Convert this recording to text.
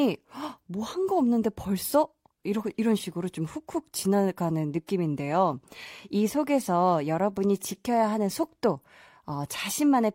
뭐 한 거 없는데 벌써 이런, 이런 식으로 좀 훅훅 지나가는 느낌인데요. 이 속에서 여러분이 지켜야 하는 속도, 어, 자신만의